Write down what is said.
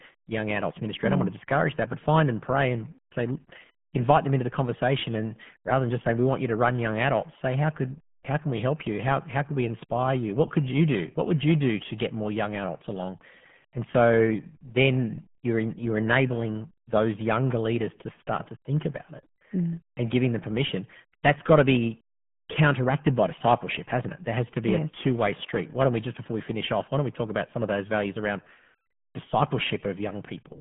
young adults ministry. I don't mm. want to discourage that, but find and pray and say, invite them into the conversation. And rather than just say, we want you to run young adults, say, how could, how can we help you? How, how could we inspire you? What could you do? What would you do to get more young adults along? And so then you're, in, you're enabling those younger leaders to start to think about it mm. and giving them permission. That's got to be counteracted by discipleship, hasn't it? There has to be yes. a two way street. Why don't we, just before we finish off, why don't we talk about some of those values around discipleship of young people